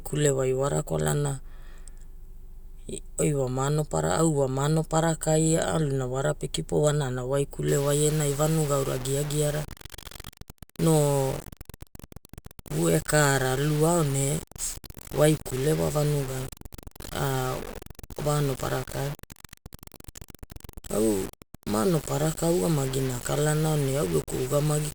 waikule wai wara kwalana au wa ma anopara ka ai aluna wara pe kipo wana na waikule wai vanuga aura giagiara. No vue ka ra alu ao ne waikule vanugai o wa anopara ka ai. Au ma anopara ka ugamagina akalana aonai, au geku ugamagi